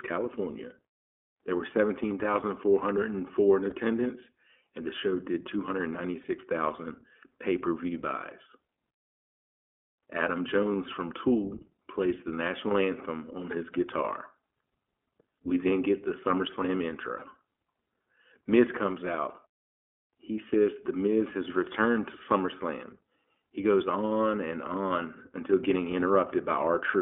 California. There were 17,404 in attendance and the show did 296,000 pay-per-view buys. Adam Jones from Tool plays the national anthem on his guitar. We then get the SummerSlam intro. Miz comes out. He says The Miz has returned to SummerSlam. He goes on and on until getting interrupted by R